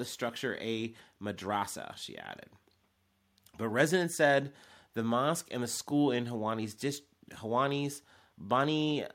the structure a madrasa, she added. But residents said the mosque and the school in Hawani's, dis- Hawani's Bani